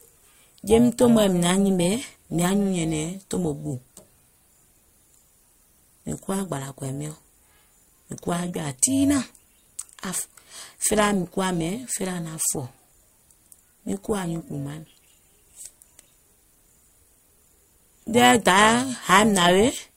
Jeim tòmoɛ̀ mìŋ naŋ nyìmè mìŋ yaà nyuùŋ nyɛ̀nɛ̀ŋ tòmò ɓù, mìŋ kuwa gbàlà kɔ̀ì miɔ̀ŋ, mìŋ kuwa jɔ̀à tiinàŋ. Felaaȧ kuwa mɛ̀iŋ felaaà naŋ fɔ̀, miŋ kuwà nyuùŋ kpùùŋ maim. Ɗɔɔɛ̀ Dayà haȧìm nàwèe